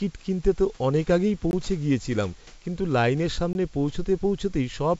কিনতে তো অনেক আগেই পৌঁছে গিয়েছিলাম, কিন্তু লাইনের সামনে পৌঁছতে পৌঁছতেই সব